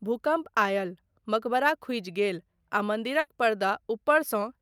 भूकम्प आयल, मकबरा खुजि गेल आ मन्दिरक पर्दा ऊपरसँ